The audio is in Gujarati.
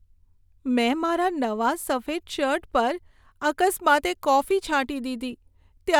મેં મારા નવા સફેદ શર્ટ પર અકસ્માતે કોફી છાંટી દીધી,